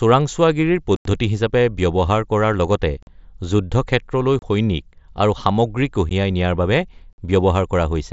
চোৰাংচোৱাগিৰিৰ পদ্ধতি হিচাপে ব্যৱহাৰ কৰাৰ লগতে যুদ্ধক্ষেত্ৰলৈ সৈনিক আৰু সামগ্ৰী কঢ়িয়াই নিয়াৰ বাবে ব্যৱহাৰ কৰা হৈছে।